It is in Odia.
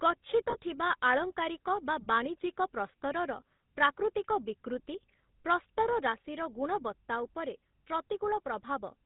ଗଚ୍ଛିତ ଥିବା ଆଳଂକାରିକ/ବାଣିଜ୍ୟିକ ପ୍ରସ୍ତରର ପ୍ରାକୃତିକ ବିକୃତି, ପ୍ରସ୍ତରରାଶିର ଗୁଣବତ୍ତା ଉପରେ ପ୍ରତିକୂଳ ପ୍ରଭାବ